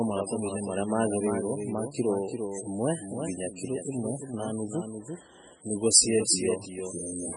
kũbangwo maratathiinĩ marĩa magĩrĩirwo ma kilo 1-1.5 niguo ciendio na ihenya